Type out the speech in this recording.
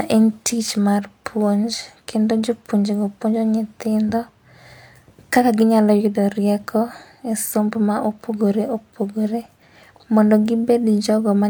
en tich mar puonj kendo jopuonje go puonjo nyithindo kaka ginyalo yudo rieko e somb ma opogore opogore mondo gibed jogo